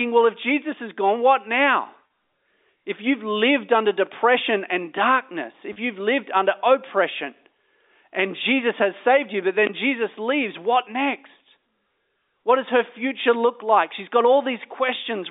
well, if Jesus is gone, what now? If you've lived under depression and darkness, if you've lived under oppression, and Jesus has saved you, but then Jesus leaves, what next? What does her future look like? She's got all these questions